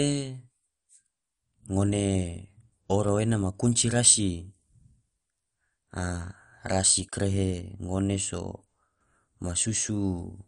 ngone oro ena ma kunci rasi, rasi karehe ngone so ma susu